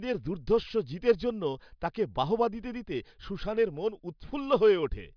দুর্ধর্ষ জিতের জন্য তাকে বাহবা দিতে দিতে সুসানের মন উৎফুল্ল হয়ে ওঠে।